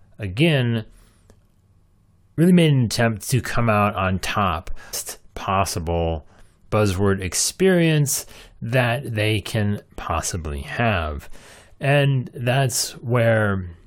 again, really made an attempt to come out on top best possible buzzword experience that they can possibly have. And that's where,